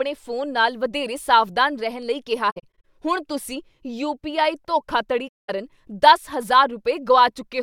Phone ਨਾਲ ਵਧੇਰੇ ਸਾਵਧਾਨ ਰਹਿਣ ਲਈ ਕਿਹਾ ਹੈ ਹੁਣ ਤੁਸੀਂ ਯੂ. ਪੀ. ਆਈ. ਧੋਖਾਧੜੀ ਕਾਰਨ ਦਸ ਹਜ਼ਾਰ ਰੁਪਏ, ਗੁਆ ਚੁੱਕੇ